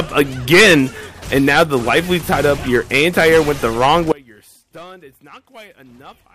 up again, and now the life lead tied up. Your anti-air went the wrong way. I